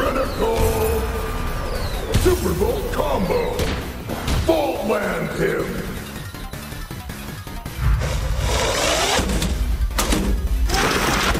Super Bowl combo. Fault land him.